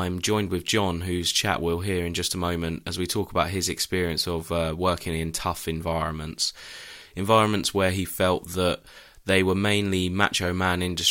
I'm joined with Jon, whose chat we'll hear in just a moment, as we talk about his experience of uh, working in tough environments. Environments where he felt that they were mainly macho man